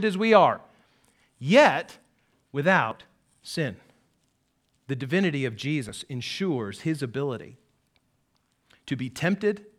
as we are, yet without sin. The divinity of Jesus ensures his ability to be tempted